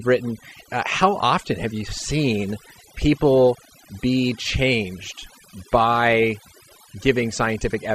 written, uh, how often have you seen people be changed by giving scientific